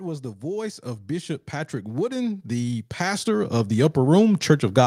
was the voice of Bishop Patrick Wooden, the pastor of the Upper Room Church of God in